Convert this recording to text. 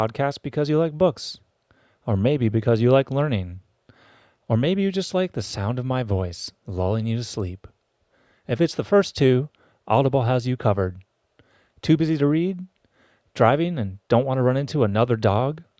podcast because you like books, or maybe because you like learning, or maybe you just like the sound of my voice lulling you to sleep. If it's the first two, Audible has you covered. Too busy to read? Driving and don't want to run into another dog?